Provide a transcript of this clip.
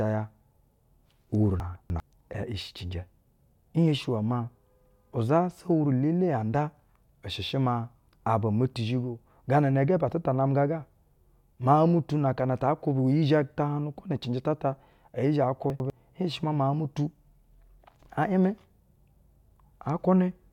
ya uwuru na ɛɛishi cinjɛ. Nhenshi iwɛ ma izasa uwuru-elele wan da, i shɛ shɛ maa aba mo ti zhigo o. Gana inɛ gɛ ba atɛ ta namɛ gaaga, miauŋ mu tu na akana ta aa kwubɛ iyi zhe aa kwubɛ, nhenshi maa miauŋ mu tu aa imɛ, aa kwunɛ